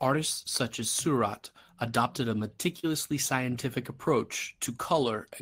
Artists such as Seurat adopted a meticulously scientific approach to colour